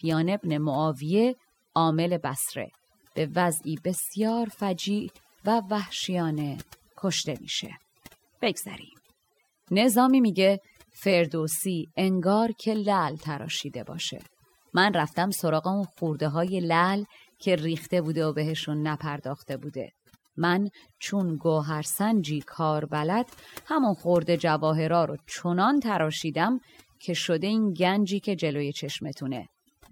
ابن معاویه عامل بسره به وضعی بسیار فجیع و وحشیانه کشته میشه. بگذریم. نظامی میگه فردوسی انگار که لل تراشیده باشه. من رفتم سراغ اون خورده های لل که ریخته بوده و بهشون نپرداخته بوده. من چون گوهرسنجی کار بلد همون خورده جواهرا رو چنان تراشیدم که شده این گنجی که جلوی چشمتونه.